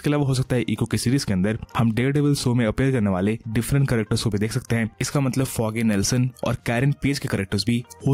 इसके अलावा हो सकता है इको के सीरीज के अंदर हम डेयर डेविल शो में अपेयर करने वाले डिफरेंट करेक्टर्स को भी देख सकते हैं इसका मतलब फॉगे नेल्सन और कैरन पेज के करेक्टर्स भी हो